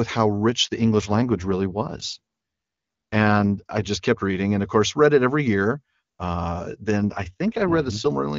with how rich the English language really was, and I just kept reading, and of course read it every year. Uh, then I think I read mm-hmm. The Silmarillion